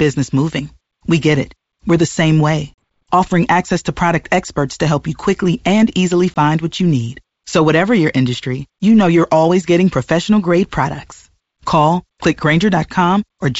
business moving. We get it. We're the same way offering access to product experts to help you quickly and easily find what you need. So whatever your industry, you know you're always getting professional grade products. Call clickgrainger.com or